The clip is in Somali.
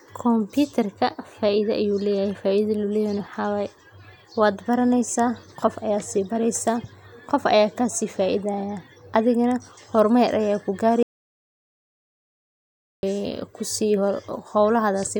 Kompitarka faida ayu leyahay, faidadhi u leyahy nah waxa wayeh wad baraneysa qoof bad si bareysa, qof aya kasi faidayah adhiganah hormar ayad kugareysa holahaga nah wad